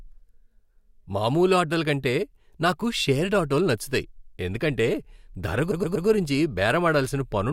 మామూలు ఆటోల కంటే, నాకు షేర్డ్ ఆటోలు నచ్చుతాయి, ఎందుకంటే ధర గురించి బేరమాడాల్సిన